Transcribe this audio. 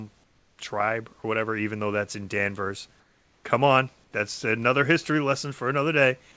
tribe or whatever, even though that's in Danvers, come on, that's another history lesson for another day.